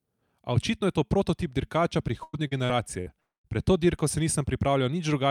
A očitno je to prototip dirkača prihodnje generacije: "Pred to dirko se nisem pripravljal nič drugače